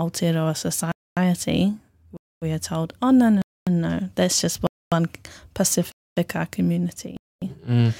Aotearoa society, we are told, "Oh no, no, no, that's just one Pacifica community," mm.